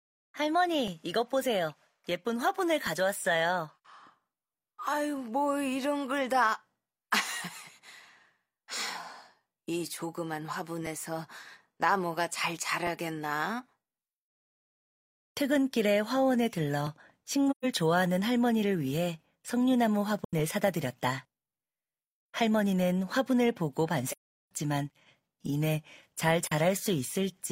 할머니, 이것 보세요. 예쁜 화분을 가져왔어요. 아유, 뭐 이런 걸 다. 이 조그만 화분에서 나무가 잘 자라겠나? 퇴근길에 화원에 들러 식물을 좋아하는 할머니를 위해 석류나무 화분을 사다 드렸다. 할머니는 화분을 보고 반색하셨지만 이내 잘 자랄 수 있을지